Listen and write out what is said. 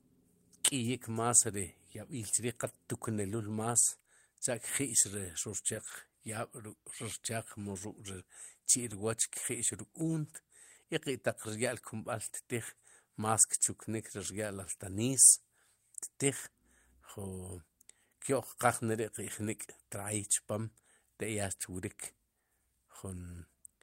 tk'iyik más ri yab'iil chriij qa xtukneluul más sichá xtji'x ri rur chaq yaab' ruk'ri rurchaq mu ruk'ri chi'rwoch kji'x ruk'uunt i qe taq rya'l kumb'al ttij más kchuknik ri rya'l altaniis ttij tyo'qqaj neri'qe jnik'traay chpom te ya xtwrik jun